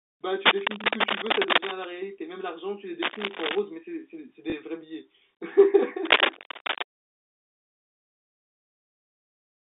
Bah, tu dessines tout ce que tu veux, ça devient la réalité. Même l'argent, tu les dessines, ils sont roses, mais c'est c'est- c'est des vrais billets.